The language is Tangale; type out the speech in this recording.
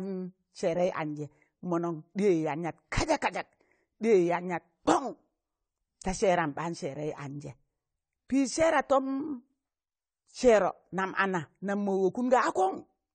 ɓaan sẹẹrẹị anzẹ mọnọn ɗịyẹn yaan yat kazak kazak, ɗịyẹn yaan yat kọn, ta sẹẹram ɓaan sẹẹrẹị anzẹ, pịịs sẹẹrọ tọm sẹẹrọ nam ana nam mọ wọkụna a kọn